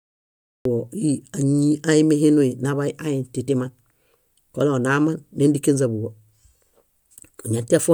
Niġaɭoḃuġo íi áñii aimihinui naḃay ain tĩtiman, koleonaam níndĩkenźaḃuġo. Kañatiafona